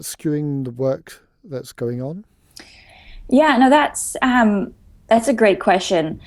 skewing the work that's going on? Yeah, no, that's um, that's a great question.